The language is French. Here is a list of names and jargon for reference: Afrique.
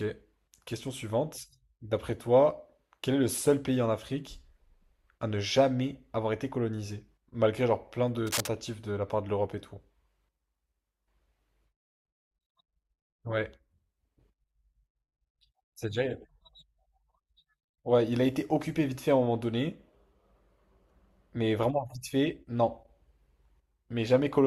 Question suivante. D'après toi, quel est le seul pays en Afrique à ne jamais avoir été colonisé? Malgré, genre, plein de tentatives de la part de l'Europe et tout. Ouais. C'est déjà... Ouais, il a été occupé vite fait à un moment donné, mais vraiment vite fait, non. Mais jamais